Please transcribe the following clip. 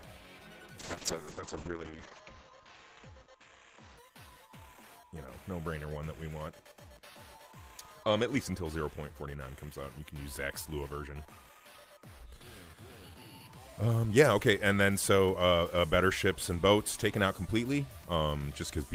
That's a that's a really you know, no-brainer one that we want. Um, at least until 0.49 comes out. You can use Zach's Lua version. Um, yeah, okay, and then so uh, uh, better ships and boats taken out completely, um, just because